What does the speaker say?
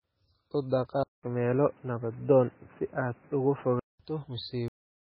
U dhaqaaq meelo nabdoon si aad uga fogaato musiibo